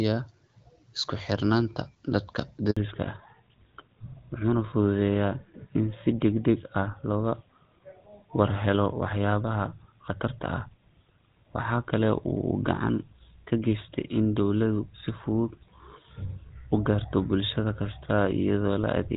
isku xirnanta dadka deriska ah, wuxu na fududeyaa in sii deg deg ah , loga war helo wax yaba ha qatarta aah , waxa kale uu gacan ka geystay inu dowladdu si fudud ugarto bulshad kasta iido laga